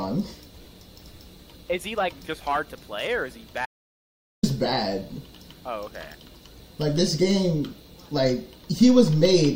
fun. Is he like just hard to play or is he bad? just bad. Oh, okay. Like this game, like he was made